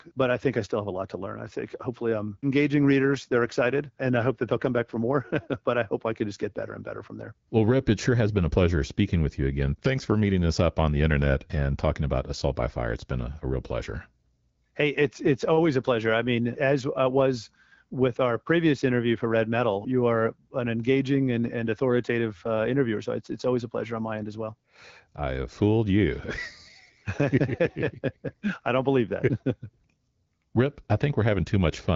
but i think i still have a lot to learn i think hopefully i'm engaging readers they're excited and i hope that they'll come back for more but i hope i can just get better and better from there well rip it sure has been a pleasure speaking with you again thanks for meeting us up on the internet and talking about assault by fire it's been a, a real pleasure Hey, it's it's always a pleasure. I mean, as uh, was with our previous interview for Red Metal, you are an engaging and, and authoritative uh, interviewer. So it's, it's always a pleasure on my end as well. I have fooled you. I don't believe that. Rip, I think we're having too much fun.